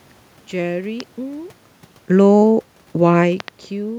Jerry Ng Loh Wai Kiew